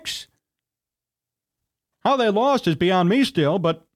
How they lost is beyond me still, but